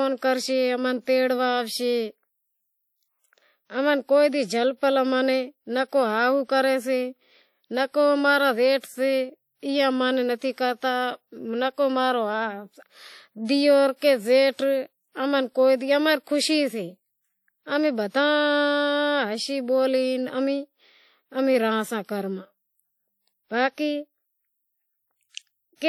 فون کرشیں اماں نیں تیڑوا آوشیں، اماں میں کوئی جھل پل نکو ہائو کرے سے نکو ماں را زیٹھ سھ سے ای امں ناں نتھی کہتا نکو ماں رو ڈیئر نکی زیٹھ اماں نیں کوئی نتھی، ماں نیں خوشی سے۔ اماں بدہا ہشی بولی رہاشاں،